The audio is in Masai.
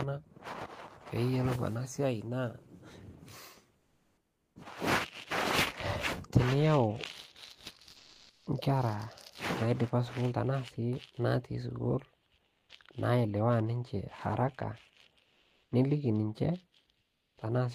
peeyolou anaa siai naa tiniyau nkera naidipaa suukul tanaa sii natii sukuul nayelewaa ninchee haraka nilikii ninchee tanaa